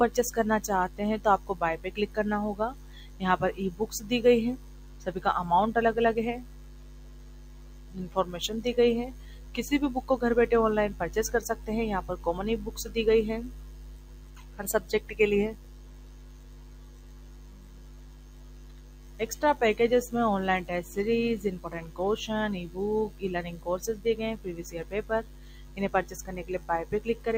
purchase करना चाहते हैं तो आपको बाय पे क्लिक करना होगा यहाँ पर ई बुक्स दी गई हैं सभी का अमाउंट अलग अलग है इन्फॉर्मेशन दी गई है किसी भी बुक को घर बैठे ऑनलाइन परचेस कर सकते हैं यहाँ पर कॉमन ई बुक्स दी गई हैं हर सब्जेक्ट के लिए एक्स्ट्रा पैकेजेस में online test series important question e book e learning courses दिए गए हैं प्रीवियस ईयर पेपर इन्हें परचेस करने के लिए बाय पे क्लिक करें